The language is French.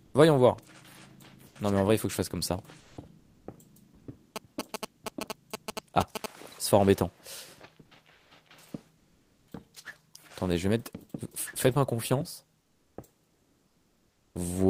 voyons voir. Non, mais en vrai, il faut que je fasse comme ça. Ah, c'est fort embêtant. Attendez, je vais mettre... Faites-moi confiance.